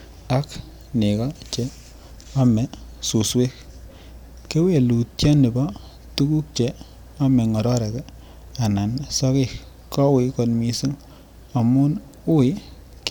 ak nego Che ame suswek kewelutyoni bo tuguk Che Amee ngororek anan sogek koui kot mising amun uui